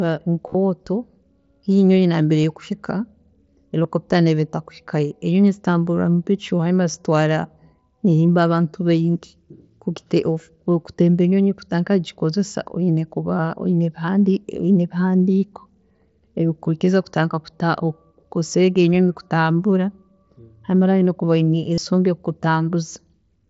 nkooto, iyo eyine nambere ekuhika herikoputa neeba etari kuhikayo. Enyonyi zitamburira mubicu hanyima zitwaara abantu baingi. Okute okuteemba enyonyi kutandika kugikozesa oyine kuba oyine ebihandii oyine ebihandiiko ebikukwiikiriza kutandika kuta kukozesa egi enyonyi kutambura hanyima oyine kuba oyine nensonga eri kukutambuza,